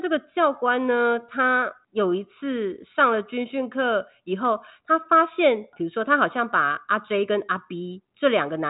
这个教官呢，他。有一次上了军训课以后，他发现，比如说他好像把阿 J 跟阿 B 这两个男